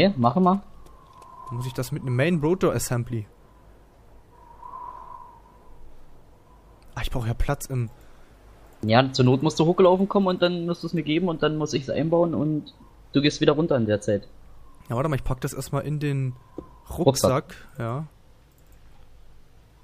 mach mal. Dann muss ich das mit einem Main Rotor Assembly. Ah, ich brauche ja Platz im... Ja, zur Not musst du hochgelaufen kommen und dann musst du es mir geben und dann muss ich es einbauen und du gehst wieder runter in der Zeit. Ja, warte mal, ich pack das erstmal in den Rucksack. Rucksack. Ja.